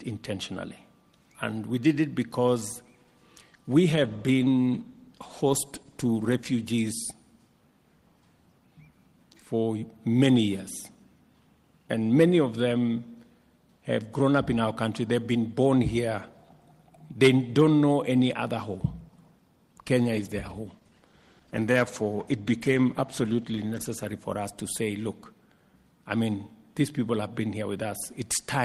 intentionally. And we did it because we have been host to refugees for many years. And many of them have grown up in our country. They've been born here. They don't know any other home. Kenya is their home. And therefore, it became absolutely necessary for us to say, look, I mean, these people have been here with us. It's